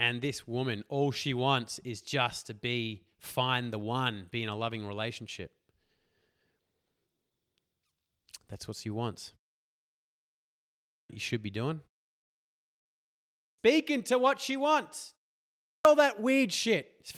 and this woman all she wants is just to be find the one, be in a loving relationship. That's what she wants. what you should be doing? speaking to what she wants. all that weird shit.